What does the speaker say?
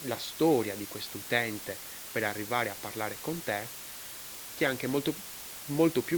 la storia di questo utente per arrivare a parlare con te, ti è anche molto, molto più